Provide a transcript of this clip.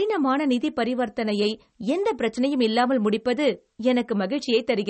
கடினமான நிதி பரிவர்த்தனையை எந்தப் பிரச்சனையும் இல்லாமல் முடிப்பது எனக்கு மகிழ்ச்சியைத்